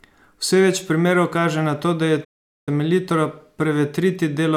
Vse več primerov kaže na to, da je temeljito prevetriti delo